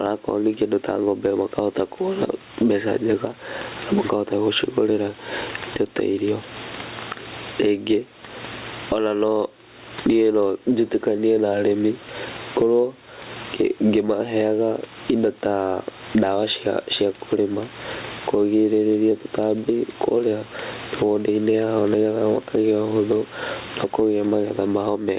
Ona okorwo nĩ kĩndũ ta ng'ombe makahota kũona mbeca njega na makahota gũcigũrĩra indo ta irio. Rĩngĩ ononie nonjĩtĩkanie na arĩmi korwo ngĩmaheaga indo ta ndawa cia kũrĩma, kũgirĩrĩa tũtambi kũrĩa migunda-inĩ yao nĩgetha makagĩa ũhũthũ na kũgĩa magetha mao